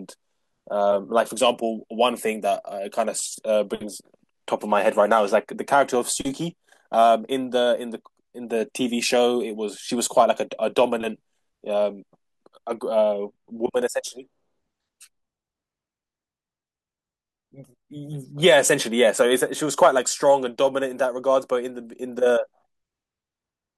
um, like for example, one thing that uh, kind of uh, brings top of my head right now is like the character of Suki um, in the in the in the TV show. It was she was quite like a, a dominant um, a, uh, woman essentially. Yeah, essentially, yeah. So it's, she was quite like strong and dominant in that regards, but in the in the